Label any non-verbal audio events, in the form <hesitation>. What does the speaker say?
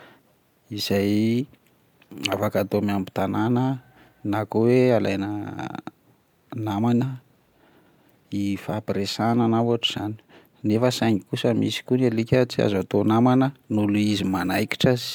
izay afaka atao miambin-tanana na koa hoe alaina <hesitation> namana hifampiresahana na ohatran'izany, nefa saingy kosa misy koa ny alika tsy azo atao namana noho le izy manaikitra